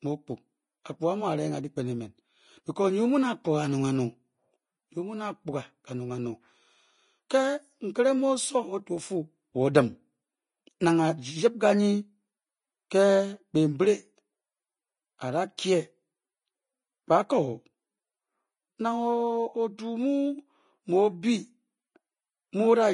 mu o-kpu akpuga a-mu a-re ng a Dyikpen emen Nyi omu ne akpuga kanong kanong kanong nyi o-mu ne akpuga nkere mu osowo o-chi o-fu o wo adim nang a-yip kanyi ke biimbiri a-dakye baakoo nang otu mu mu o-byi o-fu m-be ebayip